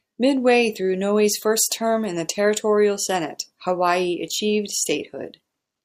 Midway through Inouye's first term in the territorial senate, Hawaii achieved statehood.